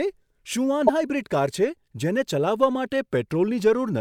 શું આ hybrid car છે, જેને ચલાવવા માટે પેટ્રોલની જરૂર